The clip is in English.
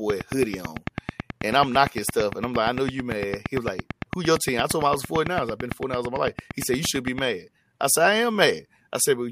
hoodie on, and I'm knocking stuff, and I'm like, I know you mad. He was like, Who your team? I told him I was 49ers. I've been 49ers all my life. He said, You should be mad. I said, I am mad. I said, Well,